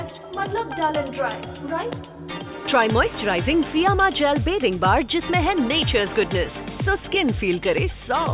stressed मतलब dull and dry right try moisturising Fiama gel bathing bar जिसमें है nature's goodness so skin feel करे